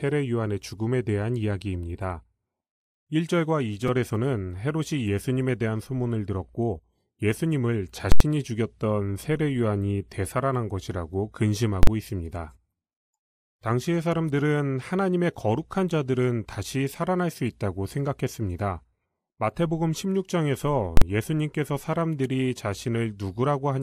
세례 요한의 죽음에 대한 이야기입니다. 1절과 2절에서는 헤롯이 예수님에 대한 소문을 들었고 예수님을 자신이 죽였던 세례 요한이 되살아난 것이라고 근심하고 있습니다. 당시의 사람들은 하나님의 거룩한 자들은 다시 살아날 수 있다고 생각했습니다. 마태복음 16장에서 예수님께서 사람들이 자신을 누구라고